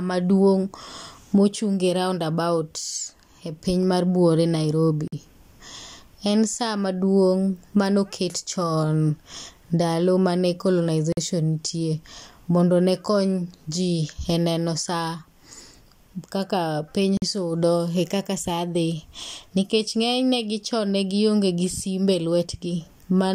maduong' mochung e roundabout e piny mar buore Nairobi. En sa maduong' mane oket chon ndalo mane colonization nitie. Mondo ne kony ji e neno sa, kakapiny sudo e kaka sa dhi. Nikech ng'enyne chon ne gionge gi simbe e lwetgi mane